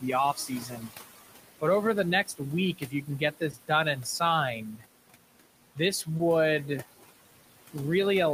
the offseason, but over the next week, if you can get this done and signed, this would really